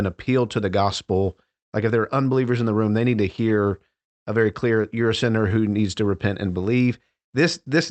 an appeal to the gospel. Like if there are unbelievers in the room, they need to hear a very clear you're a sinner who needs to repent and believe. This this